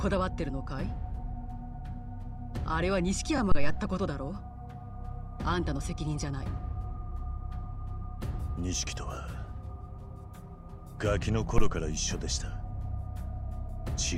こだわってるのかいあれは錦山がやったことだろあんたの責任じゃない錦とはガキの頃から一緒でした血